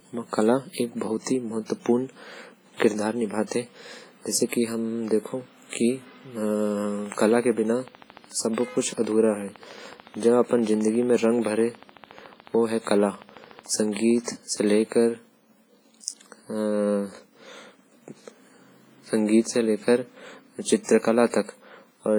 म कला के बहुत ही महत्वपूर्ण किरदार हवे। कला के बिना कोइयो समाज अधूरा हवे। लोग मन के जिंदगी म रंग भरे के काम करेल कला। संगीत चित्रकला अउ नाच हर कोई के कुछ न कुछ। किरदार हवे